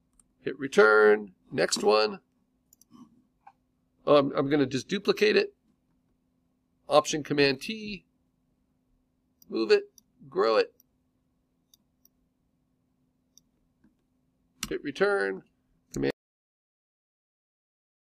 hit return, next one. Um, I'm going to just duplicate it. Option Command T, move it, grow it, hit return, Command